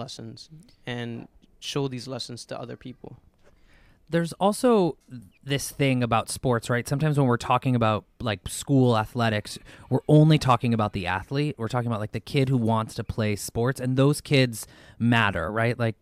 lessons and show these lessons to other people there's also this thing about sports, right? Sometimes when we're talking about like school athletics, we're only talking about the athlete. We're talking about like the kid who wants to play sports, and those kids matter, right? Like